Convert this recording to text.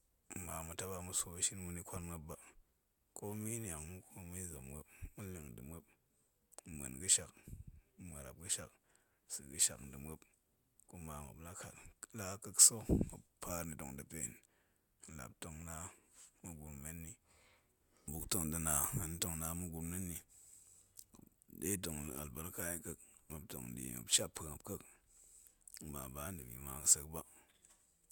Kuma ma̱ taɓa ma̱swo ghin ma̱kwan muop ba, komi niang muk, konyi zem muop, ma̱n leng nda̱ muop, ma̱muen ga̱ shak, ma̱ muarap ga̱ shiak, sa̱ ga̱ shak nda̱ muop, kuma muop lakat, la a kek sa̱ muop paar nni tong da̱ pa̱ hen, hen lap tong na ma̱gurum men nni, buk tong da̱ na, hen tong na ma̱gurum na̱ nni, ɗe tong la̱ albarka yi kek, muop tong ɗie, muop shappue muop yi kek, kuma ba nda̱bi ga̱ma ga̱ sek ba,